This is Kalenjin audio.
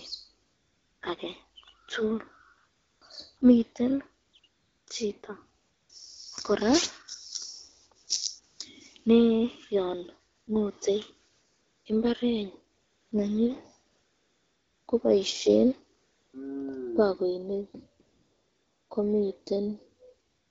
ake chuton chito koraa ko yon ngote imbaret nenyin koboisyen